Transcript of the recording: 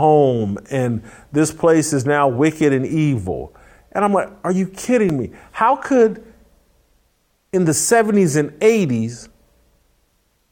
home and this place is now wicked and evil. And I'm like, are you kidding me? How could in the 70s and 80s,